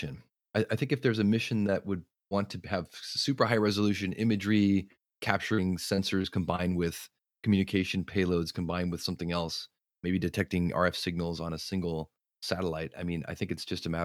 mission. I, I think if there's a mission that would want to have super high resolution imagery capturing sensors combined with communication payloads combined with something else maybe detecting rf signals on a single satellite i mean i think it's just a matter